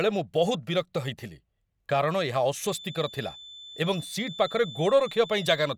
ବେଳେ ମୁଁ ବହୁତ ବିରକ୍ତ ହେଇଥିଲି କାରଣ ଏହା ଅସ୍ୱସ୍ତିକର ଥିଲା ଏବଂ ସିଟ୍ ପାଖରେ ଗୋଡ଼ ରଖିବା ପାଇଁ ଜାଗା